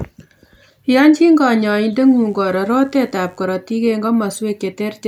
Iyonjin kanyoindet ng'ung koro rotetab korotik eng' komaswek cheterter